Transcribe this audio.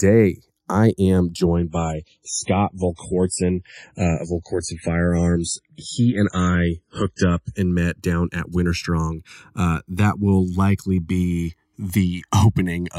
today, I am joined by Scott Volquartsen uh, of Volquartsen Firearms. He and I hooked up and met down at Winterstrong. Uh, that will likely be the opening